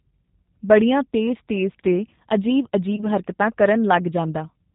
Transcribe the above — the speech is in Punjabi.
ਬੜੀਆਂ ਤੇਜ਼-ਤੇਜ਼ ਤੇ ਅਜੀਬ-ਅਜੀਬ ਹਰਕਤਾਂ ਕਰਨ ਲੱਗ ਜਾਂਦਾ.